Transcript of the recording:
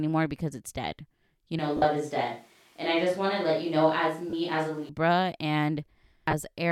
anymore because it's dead. You know, love is dead. And I just want to let you know, as me, as a Libra, and as